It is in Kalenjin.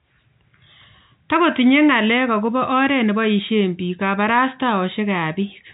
Tagotinye ngalek akobo oret nebaishe bik kabarastaoshek ap bik